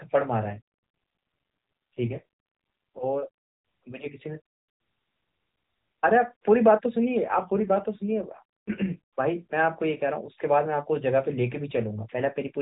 थप्पड़ मारा है ठीक है और मुझे किसी ने अरे आप पूरी बात तो सुनिए आप पूरी बात तो सुनिए भाई मैं आपको ये कह रहा हूँ उसके बाद मैं आपको उस जगह पे लेके भी चलूंगा पहले आप मेरी पूरी